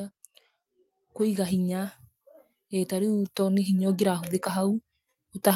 kũiga hinya ta rĩu nĩ hinya ũngĩrahũthĩka hau gũtaha